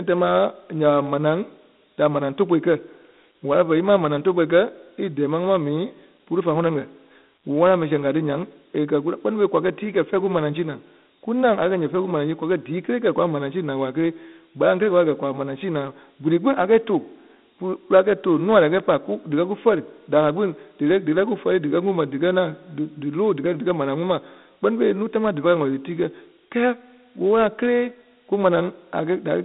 támaa nya ɓa manaa da mànaa tóu-ɓɔ kɛ̀, ɣele-wala pɛlɛ ípa manaa tóu-ɓɔ kɛ̀ i dɛɛ ɓɔ̀ ŋa pa mii, pulu fa ŋɔnɔ kɛ̀. Ɣele-wàla mii sɛŋ kaa tí nyaŋ è kɛ̀ kpɛ́ni fêi kwa kɛ̀ tii fɛɛ ku manaa si naa. Kunaŋ a kɛ̀ ǹyɛɛ fɛɛ ku manaa si. Kwa kɛ̀ dii kélee kɛ́ kwa kɛ manaa si gwaa kélee. Kpalaŋ kélee kwa kɛ kwa manaa si na gbilee kpîŋ a kɛ́ tóo pulu- kwa kɛ̀ tóo nua da káa pa ku díkɛ ku fɛli da pa kpîŋ díkɛ ku fɛli díkɛ ŋumɛ dikɛ naa dí- dí lóo díkɛ- díkɛ manaa ŋuma kpɛ́ni fêi núui támaa dífa wɛlii dí tii kɛ̀, kɛ́ɛ ɣele-wàla kélee kù manaa a kɛ̀- da kɛ́-